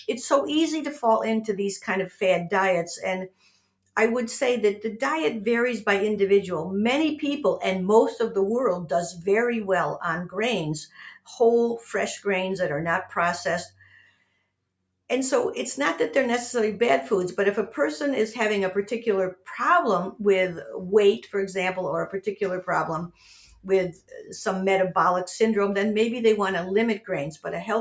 it's so easy to fall into these kind of fad diets. And I would say that the diet varies by individual. Many people and most of the world does very well on grains, whole fresh grains that are not processed and so it's not that they're necessarily bad foods, but if a person is having a particular problem with weight, for example, or a particular problem with uh, some metabolic syndrome, then maybe they want to limit grains, but a healthy